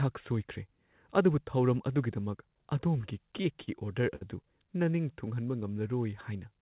ꯑꯩꯍꯥꯛ ꯁꯣꯏꯈ꯭ꯔꯦ, ꯑꯗꯨꯕꯨ ꯊꯧꯔꯝ ꯑꯗꯨꯒꯤꯗꯃꯛ ꯑꯗꯣꯝꯒꯤ ꯀꯦꯛꯀꯤ ꯑꯣꯔꯗꯔ ꯑꯗꯨ ꯅꯅꯤꯡ ꯊꯨꯡꯍꯟꯕ ꯉꯝꯂꯔꯣꯏ ꯍꯥꯏꯅ